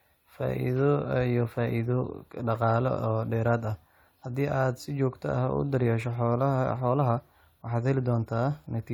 badan, iyo faa’iido dhaqaale oo dheeraad ah. Haddii aad si joogto ah u daryeesho xoolahaaga, waxaad heli doontaa natiijo